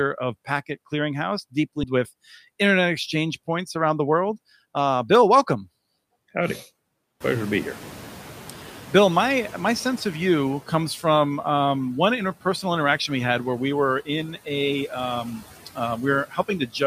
of Packet Clearinghouse, deeply with internet exchange points around the world. Uh, Bill, welcome. Howdy. Pleasure to be here. Bill, my my sense of you comes from um, one interpersonal interaction we had where we were in a um, um, uh, we were helping to judge